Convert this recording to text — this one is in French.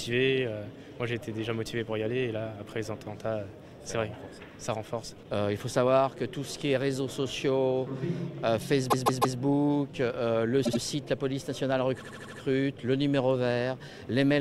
motivé. Euh, moi, j'étais déjà motivé pour y aller, et là, après les attentats, c'est vrai, ça renforce. Euh, il faut savoir que tout ce qui est réseaux sociaux, euh, Facebook, le site La Police Nationale Recrute, le numéro vert, les mails